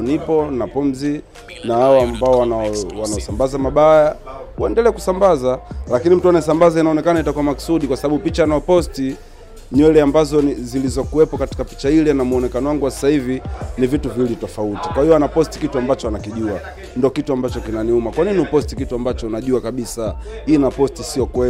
nipo na pumzi, na hao ambao wanaosambaza mabaya waendelee kusambaza, lakini mtu anayesambaza inaonekana itakuwa maksudi, kwa sababu picha anaoposti no nywele ambazo zilizokuwepo katika picha ile na muonekano wangu wa sasa hivi ni vitu viwili tofauti. Kwa hiyo anaposti kitu ambacho anakijua, ndo kitu ambacho kinaniuma. Kwa nini uposti kitu ambacho unajua kabisa hii na posti sio kweli?